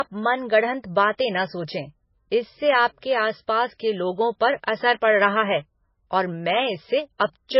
मन गढ़ंत बातें न सोचें। इससे आपके आस पास के लोगों पर असर पड़ रहा है और मैं इससे अब चिढ़